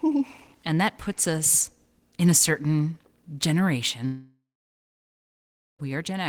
And that puts us in a certain generation, we are Gen